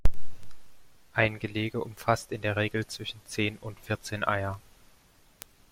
Ein Gelege umfasst in der Regel zwischen zehn und vierzehn Eier.